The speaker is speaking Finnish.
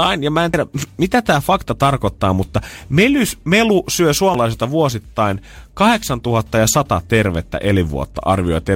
ja mä tiedä, mitä tämä fakta tarkoittaa, mutta melys, melu syö suomalaisilta vuosittain 8100 tervettä elinvuotta, arvioi